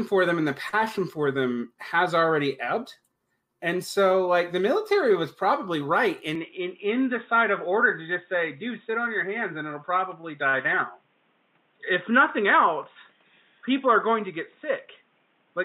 for them and the passion for them has already ebbed and so, like, the military was probably right in, in, in the side of order to just say, dude, sit on your hands and it'll probably die down. If nothing else, people are going to get sick. Like,